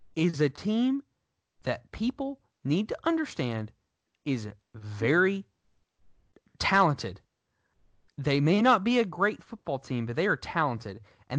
is a team that people need to understand is very talented. They may not be a great football team, but they are talented and